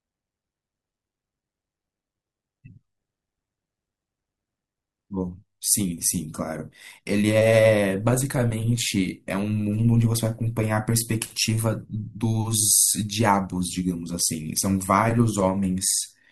Bom, sim, sim, claro. Ele é basicamente é um mundo onde você vai acompanhar a perspectiva dos diabos, digamos assim. São vários homens